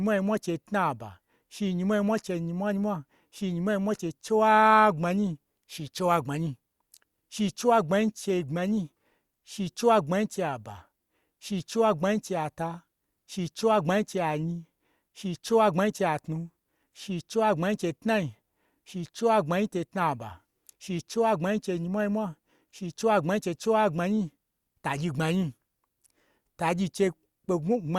nyimwa chei tnaba, shinyimwa nyimwa chei nyimwanyima, shinyimwa nyimwa chei chiwagbmanyi, shi chiwagbmanyi, shi chiwagbmanyi chei gbmanyi, shi chiwagbmanyi chei aba, shi chiwagbmanyi chei ata, shi chiwagbmanyi chei anyi, shi chiwagbmanyi chei atnu, shi chiwagbmanyi chei tnai, shi chiwagbmanyi chei tnaba, shi chiwagbmanyi chei nyimwanyimwa, shi chiwagbmanyi chei chiwagbmanyi, tagyi gbmanyi, tagyi chei kpe gnwu